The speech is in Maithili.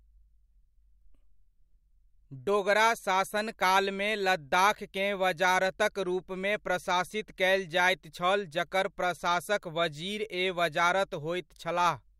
डोगरा शासन कालमे लद्दाखकेँ वजारतक रूपमे प्रशासित कयल जाइत छल जकर प्रशासक वज़ीर ए वज़ारत होइत छलाह।